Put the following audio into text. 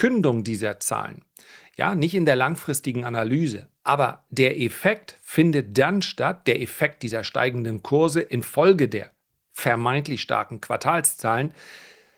Verkündung dieser Zahlen ja, nicht in der langfristigen Analyse. Aber der Effekt findet dann statt, der Effekt dieser steigenden Kurse infolge der vermeintlich starken Quartalszahlen,